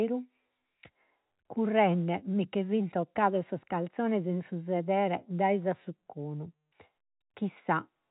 currende mi che fin toccados sos carzones in su sedere dae s'assucconu. Chissà